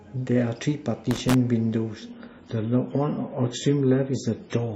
there are three partition windows the low one on extreme left is the door